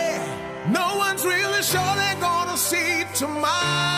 tomorrow.